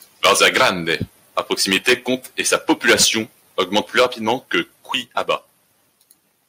Várzea Grande, à proximité, compte et sa population augmente plus rapidement que Cuiabá.